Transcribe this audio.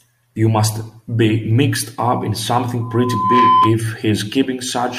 You must be mixed up in something pretty big if he's keeping such